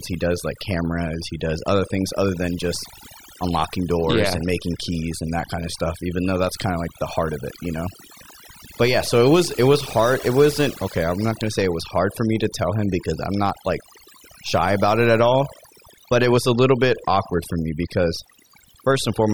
he does like cameras, he does other things other than just unlocking doors yeah. and making keys and that kind of stuff, even though that's kind of like the heart of it, you know? But yeah, so it was it was hard. It wasn't okay, I'm not gonna say it was hard for me to tell him because I'm not like shy about it at all. But it was a little bit awkward for me because first and